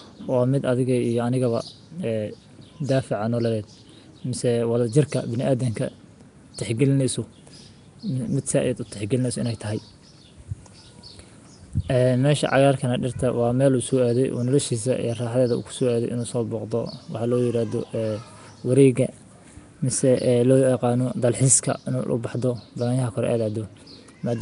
oo mid adiga iyo aanigaba ee daafaca nololeed. Maase wada jirka bini'aadeemka. Tihiin isu mid sa 'eed u tixgelno inay tahay meesha cayaarka na dhirta waa meel u soo aaday iyo noloshahisa raaxda u ku soo aadey inuu soo booqdo waxaa loo yiraahdo wareegga maase loo yaqaano dalxiiska inuu u baxdo baahan ha korey caleed.